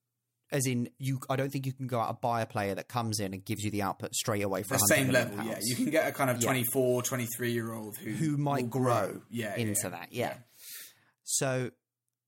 as in you I don't think you can go out and buy a player that comes in and gives you the output straight away for the same level pounds. yeah you can get a kind of yeah. 24 23 year old who who might grow, grow, yeah into yeah, that yeah. yeah. so